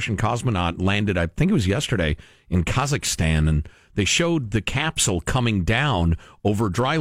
Russian cosmonaut, landed, I think it was yesterday, in Kazakhstan, and they showed the capsule coming down over dry